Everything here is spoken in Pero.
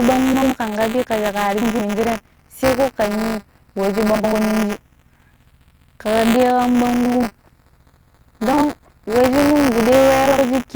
ɓang ƙumom ƙan ƙapi ƙaja ƙaar yu minjireim saiko ƙang yii weh chi ya ɓongo minji ƙa ƙar ɗiya ƙan ɓang ƙumom don we chi mun gɓuɗe weƙo chikki